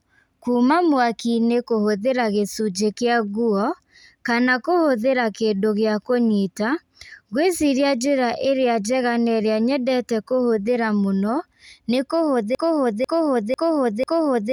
kuma mwakinĩ kũhũthĩra gĩcunjĩ kĩa nguo, kana kũhũthĩra kĩndũ gĩa kũnyita, ngwĩciria njĩra ĩrĩa njega na ĩrĩa nyendete kũhũthĩra mũno, nĩkũhũthĩra